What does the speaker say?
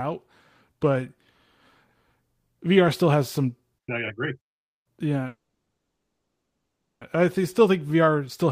out, but VR still has some. I agree. Yeah, I th- still think VR still